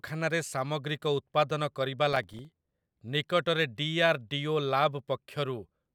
କାରଖାନାରେ ସାମଗ୍ରିକ ଉତ୍ପାଦନ କରିବା ଲାଗି ନିକଟରେ ଡି.ଆର୍‌.ଡି.ଓ. ଲାବ୍ ପକ୍ଷରୁ